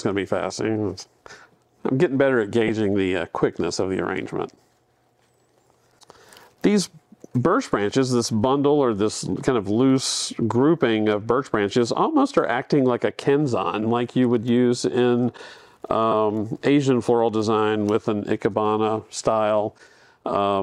going to be fast. I'm getting better at gauging the uh, quickness of the arrangement. These birch branches, this bundle or this kind of loose grouping of birch branches almost are acting like a kenzan, like you would use in um, Asian floral design with an ikebana style, uh,